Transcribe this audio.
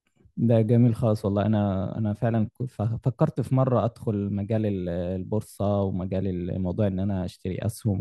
ده جميل خالص والله انا انا فعلا ك- ف- فكرت في مره ادخل مجال ال- البورصه ومجال الموضوع ان انا اشتري اسهم